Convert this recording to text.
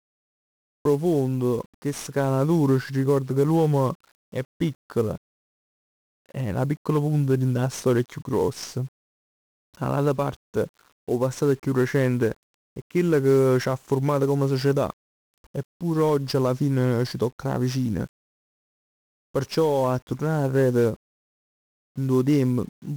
profondo, chest ca dura, c'arricord ca l'uomo è piccolo. Eh è 'na piccola punta dint 'a storia chiù gross. 'A l'ata parte 'o passato chiù recente è chell che c' ha formato come società. E pure oggi alla fine c' tocc da vicino. Perciò a turnà aret dint 'o tiemp nun